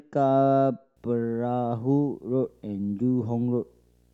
Car Perahu Road and Joo Hong Road